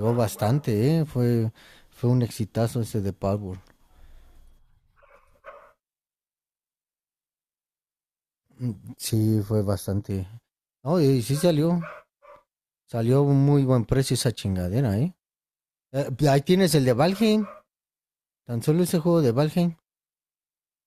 bastante, ¿eh? Fue, fue un exitazo ese de Power. Mm, Sí, fue bastante. No, y sí salió. Salió a un muy buen precio esa chingadera, ¿eh? Eh, pues ahí tienes el de Valheim. Tan solo ese juego de Valheim.